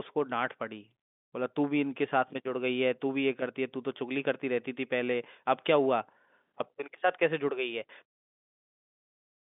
उसको डांट पड़ी बोला तू भी इनके साथ में जुड़ गई है तू भी ये करती है तू तो चुगली करती रहती थी पहले अब क्या हुआ अब तू इनके साथ कैसे जुड़ गई है और भाई साहब जो उसने डांट